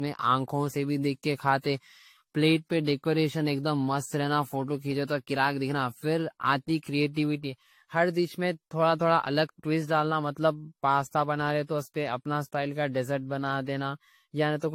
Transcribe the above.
میں آنکھوں سے بھی دیکھ کے کھاتے۔ پلیٹ پہ ڈیکوریشن ایک دم مست رہنا، فوٹو کھینچو تو کراک دیکھنا۔ پھر آتی کریئیٹیویٹی ہر ڈش میں۔ تھوڑا تھوڑا الگ ٹویسٹ ڈالنا، مطلب پاسٹا بنا رہے تو اس کے اپنا اسٹائل کا ڈیزرٹ بنا دینا، یعنی تو